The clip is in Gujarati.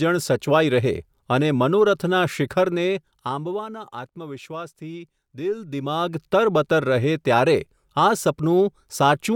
સચવાઈ રહે, અને, મનોરથના શિખરને, આંબવાના આત્મવિશ્વાસથી, દિલ દિમાગ, તરબતર રહે, ત્યારે, આ સપનું, સાચુ